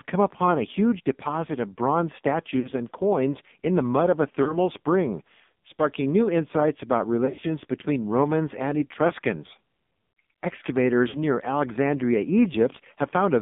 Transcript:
come upon a huge deposit of bronze statues and coins in the mud of a thermal spring, sparking new insights about relations between Romans and Etruscans. Excavators near Alexandria, Egypt, have found a